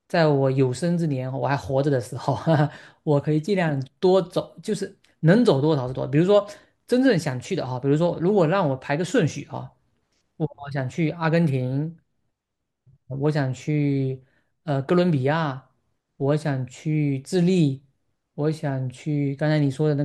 在我有生之年，我还活着的时候，我可以尽量多走，就是能走多少是多少。比如说真正想去的哈，比如说如果让我排个顺序啊。我想去阿根廷，我想去呃哥伦比亚，我想去智利，我想去刚才你说的那